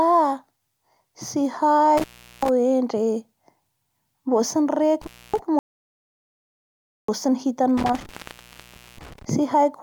borosy rata zany alainao i rasta igny, da atsobokinao rano misy savo-ranotsavony da fihazanao